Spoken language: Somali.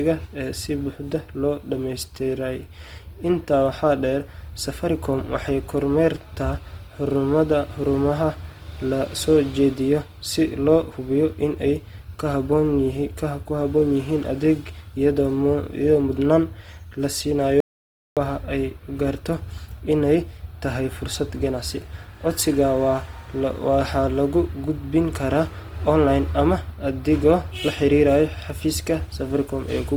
ee si buuxda loo dhameystiray. Intaa waxaa dheer, Safaricom waxay kormeertaa xarumaha la soo jeediyo si loo hubiyo in ay ku habboon yihiin adeegga, iyadoo mudnaanta la siinayo goobaha ay u aragto inay tahay fursad ganacsi. Codsiga waxaa lagu gudbin karaa online ama adigoo la xiriiraya xafiiska Safaricom ee kugu.